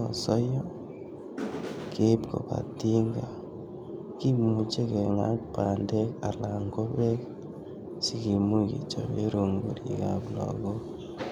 gagosaiyo imuche iib tinga kengaa si ichobee rongorik.